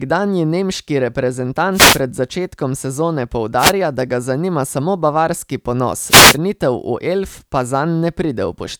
Nekdanji nemški reprezentant pred začetkom sezone poudarja, da ga zanima samo bavarski ponos, vrnitev v Elf pa zanj ne pride v